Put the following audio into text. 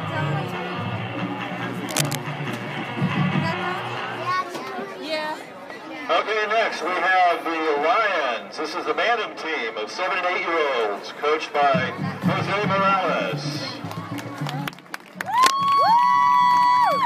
Okay, next we have the Lions. This is the Bantam team of seven and eight-year-olds, coached by Jose Morales.